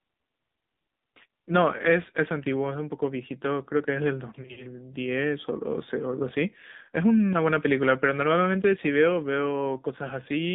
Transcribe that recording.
No, es, es antiguo, es un poco viejito, creo que es del 2010 o 12 o algo así. Es una buena película, pero normalmente si veo, veo cosas así